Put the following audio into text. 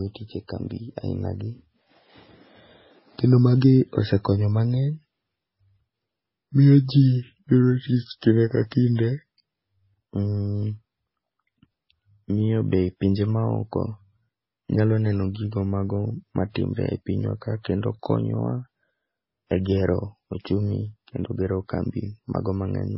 go tich e kambi aina gi. Kendo magi osekonyo mang'eny, miyo ji yudo tich kinde ka kinde. Miyo be pinje ma oko nyalo neno gigo mago matimre e pinywa ka kendo konyo wa e gero ochumi kendo gero kambi mago maber